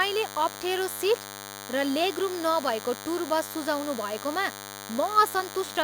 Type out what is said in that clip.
तपाईँले अप्ठेरो सिट र लेगरुम नभएको टुर बस सुझाउनुभएकोमा म असन्तुष्ट